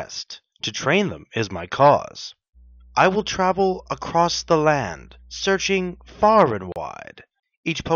test, to train them is my cause. I will travel across the land, searching far and wide, each